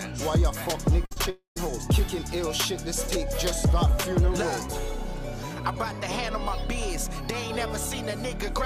Why y'all fuck niggas hoes? Kicking ill shit. This tape just got funeral. I bought the handle my biz. They ain't never seen a nigga